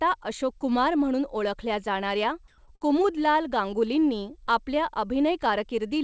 अशोक कुमार म्हणून ओळखल्या जाणाऱ्या कुमुदलाल गांगुलींनी आपल्या अभिनय कारकिर्दीला